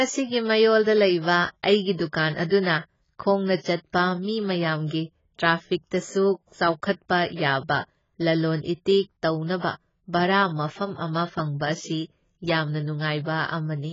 ꯑꯁꯤꯒꯤ ꯃꯌꯣꯜꯗ ꯂꯩꯕ ꯑꯩꯒꯤ ꯗꯨꯀꯥꯟ ꯑꯗꯨꯅ ꯈꯣꯡꯅ ꯆꯠꯄ ꯃꯤ ꯃꯌꯥꯝꯒꯤ ꯇ꯭ꯔꯥꯐꯤꯛꯇꯁꯨ ꯆꯥꯎꯈꯠꯄ ꯌꯥꯕ, ꯂꯂꯣꯟ ꯏꯇꯤꯛ ꯇꯧꯅꯕ ꯚꯔꯥ ꯃꯐꯝ ꯑꯃ ꯐꯪꯕ ꯑꯁꯤ ꯌꯥꯝꯅ ꯅꯨꯡꯉꯥꯏꯕ ꯑꯃꯅꯤ꯫